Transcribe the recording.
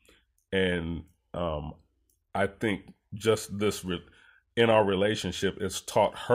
and um, I think just this re- in our relationship it's taught